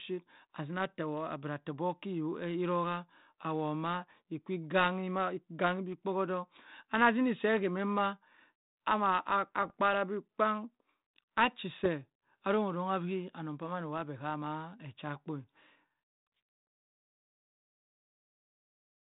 shi azina teword abira terbok kirogha awone mah iganhi ma iganhi bh kpohodok ana zini se ahe, ghe ma a chi se arongho rongha bi anong kwam wha bh hama echa kpo.